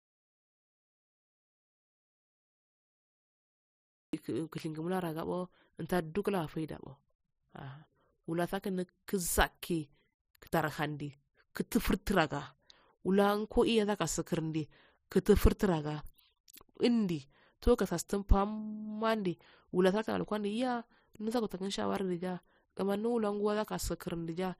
wushingu mularebb fungui wushingu mularagabbo ntadugulawo faidabbo aha wulasalaim tar handi tir fur tirgga wulanko iyakaggi sikindi kutufurturanga, ndi twu kasatun pammandii wulsaquwandiyan naskatiwashawarwawiya dinwslun lunguwa nalaskindiya